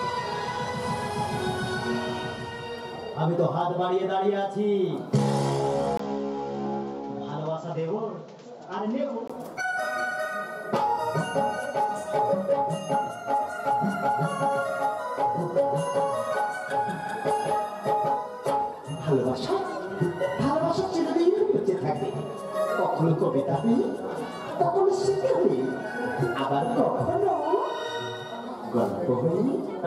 কবিতা হই তখন শিখে আবার কখনো গল্প হই